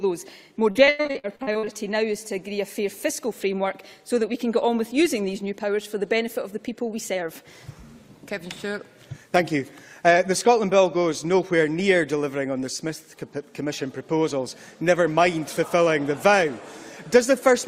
those. More generally, our priority now is to agree a fair fiscal framework so that we can get on with using these new powers for the benefit of the people we serve. Kevin Stewart. Thank you. Uh, the Scotland Bill goes nowhere near delivering on the Smith Commission proposals, never mind fulfilling the vow. Does the First